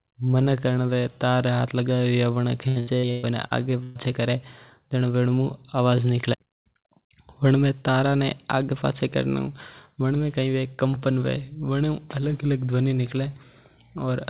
मनक अनरे तारा पे हाथ लगावे या आग पाचा करे जना बानमे कंपन हवे बने हू